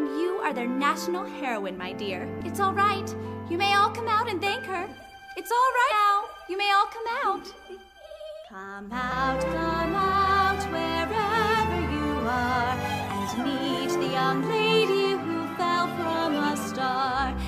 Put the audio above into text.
you are their national heroine, my dear. It's all right. You may all come out and thank her. It's all right now. You may all come out. Come out, come out, wherever you are, and meet the young lady who fell from a star.